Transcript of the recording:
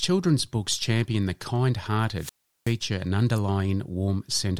children's books champion the kind hearted feature an underlying warm sentiment.